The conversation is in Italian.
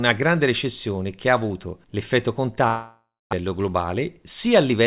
grande recessione che ha avuto l'effetto contagio globale, sia a livello